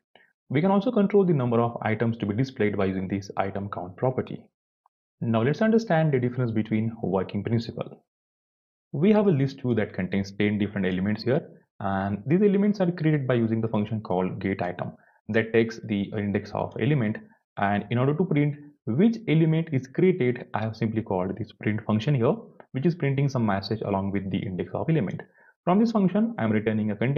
We can also control the number of items to be displayed by using this item count property. Now let's understand the difference between working principle we have a list view that contains 10 different elements here and these elements are created by using the function called get item that takes the index of element and in order to print which element is created i have simply called this print function here which is printing some message along with the index of element from this function i am returning a